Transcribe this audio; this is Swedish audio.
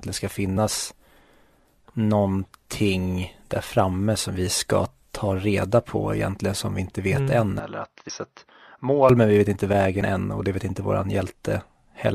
ska finnas någonting där framme som vi ska tar reda på egentligen som vi inte vet mm. än eller att det finns ett mål men vi vet inte vägen än och det vet inte våran hjälte heller